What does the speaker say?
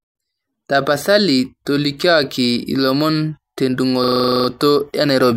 tapasali tolikioki ilomon te dung'oto enairobi